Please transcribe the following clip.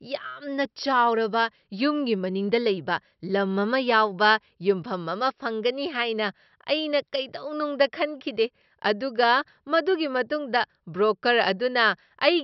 ꯌꯥꯝꯅ ꯆꯥꯎꯔꯕ ꯌꯨꯝꯒꯤ ꯃꯅꯤꯡꯗ ꯂꯩꯕ ꯂꯝ ꯑꯃ ꯌꯥꯎꯕ ꯌꯨꯝꯐꯝ ꯑꯃ ꯐꯪꯒꯅꯤ ꯍꯥꯏꯅ ꯑꯩꯅ ꯀꯩꯗꯧꯅꯨꯡꯗ ꯈꯟꯈꯤꯗꯦ, ꯑꯗꯨꯒ ꯃꯗꯨꯒꯤ ꯃꯇꯨꯡꯗ ꯕ꯭ꯔꯣꯀꯔ ꯑꯗꯨꯅ